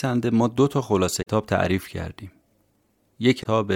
ما دو تا خلاصه کتاب تعریف کردیم یک کتاب